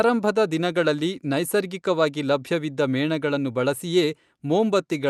ಆರಂಭದ ದಿನಗಳಲ್ಲಿ ನೈಸರ್ಗಿಕವಾಗಿ ಲಭ್ಯವಿದ್ದ ಮೇಣಗಳನ್ನು ಬಳಸಿಯೇ ಮೋಂಬತ್ತಿಗಳನ್ನು